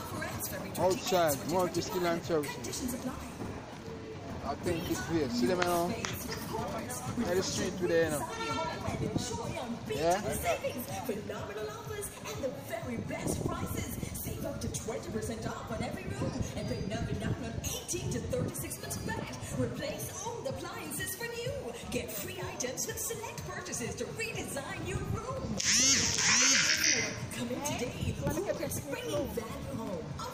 offerings for returning Outside, more to skill and services. I think it's here. See them now? In the street today, you know. Yeah? Savings, phenomenal offers, and the very best prices. Save up to 20% off on every room and pay nothing down on 18 to 36 months back. Replace old appliances for new. Get free items with select purchases to redesign your room. Commit today for bringing that home. Offer